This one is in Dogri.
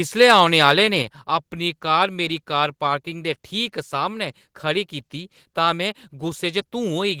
जिसलै औने आह्‌ले ने अपनी कार मेरी कार पार्किंग दे ठीक सामनै खड़ी कीती तां में गुस्से च धूं होई